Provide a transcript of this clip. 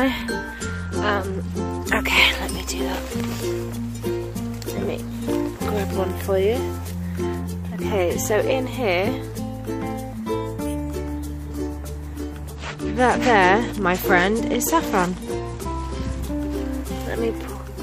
Um, okay, let me do that. Let me grab one for you. Okay, so in here, that there, my friend, is saffron. Let me